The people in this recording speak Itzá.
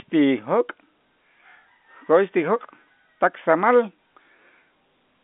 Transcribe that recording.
ti jok', ko'ox ti jok' tak samal